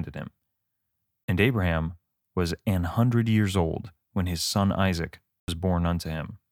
him. And Abraham was an hundred years old when his son Isaac was born unto him.